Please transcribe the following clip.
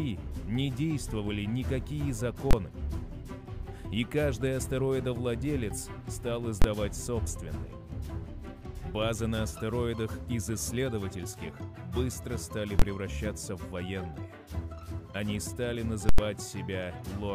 не действовали никакие законы, и каждый астероидовладелец стал издавать собственный. Базы на астероидах из исследовательских быстро стали превращаться в военные они стали называть себя